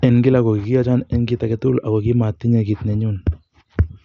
En kila ko kigiyochon en kit age tugul ago kimotiche kit ne nenyun.